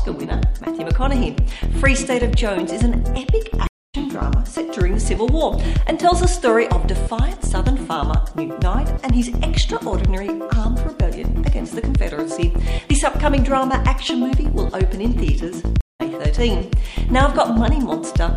winner Matthew McConaughey. Free State of Jones is an epic action drama set during the Civil War and tells the story of defiant Southern farmer Newt Knight and his extraordinary armed rebellion against the Confederacy. This upcoming drama action movie will open in theatres May 13. Now I've got Money Monster,